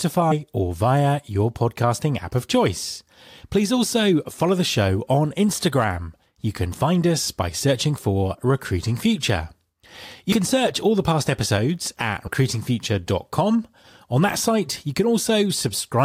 Spotify, or via your podcasting app of choice. Please also follow the show on Instagram. You can find us by searching for Recruiting Future. You can search all the past episodes at recruitingfuture.com. On that site, you can also subscribe